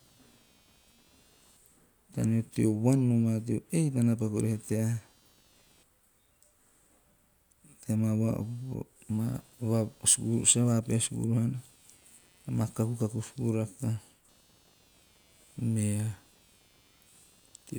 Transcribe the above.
Taneo teo one nomaa teo eight naa na paku roho eve tea moa va sa peha skuru haana, amaa kakukaku skuruu rakaha. Me teo